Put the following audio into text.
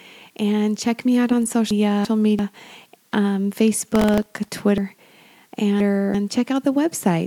and check me out on social media um, Facebook, Twitter, and check out the website